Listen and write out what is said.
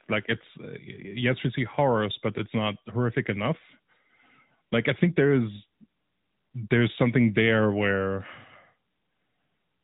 like it's uh, yes we see horrors but it's not horrific enough. Like I think there is there's something there where